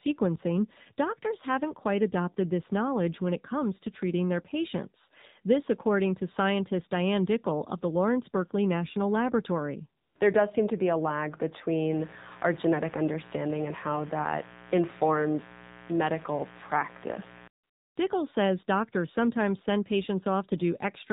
sequencing, doctors haven't quite adopted this knowledge when it comes to treating their patients. This, according to scientist Diane Dickel of the Lawrence Berkeley National Laboratory. There does seem to be a lag between our genetic understanding and how that informs medical practice. Dickel says doctors sometimes send patients off to do extra